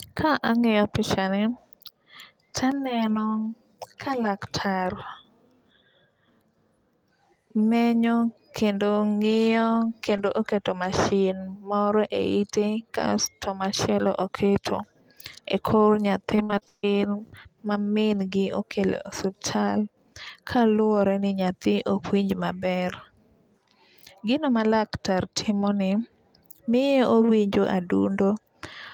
Ka ang'iyo picha ni taneno ka laktar menyo kendo ng'iyo kendo oketo masin moro e ite kasto machielo oketo e kor nyathi matin ma min gi okelo osuptal kaluwore ni nyathi ok winj maber. Gino ma laktar timo ni miye owinjo adundo